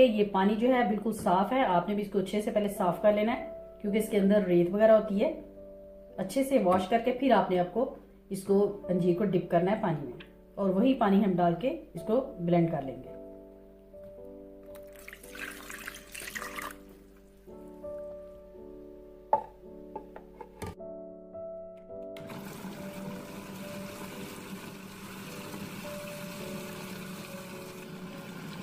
ये पानी जो है बिल्कुल साफ है आपने भी इसको अच्छे से पहले साफ कर लेना है क्योंकि इसके अंदर रेत वगैरह होती है अच्छे से वॉश करके फिर आपने आपको इसको अंजीर को डिप करना है पानी में और वही पानी हम डाल के इसको ब्लेंड कर लेंगे